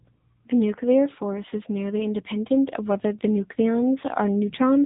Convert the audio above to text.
The nuclear force is nearly independent of whether the nucleons are neutrons